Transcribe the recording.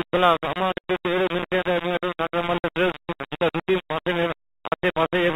مانٹھ کئین ایڑی بیلی ھی، مین ساکڑی سویرا جتا ڈوٹیم۔ آسی پاسی جا